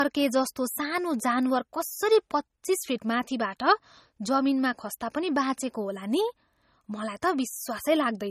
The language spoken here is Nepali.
लोथर्केजस्तो सानो जानवर कसरी पच्चिस फिट माथिबाट जमिनमा खस्दा पनि बाँचेको होला नि? मलाई त विश्वासै लाग्दैन।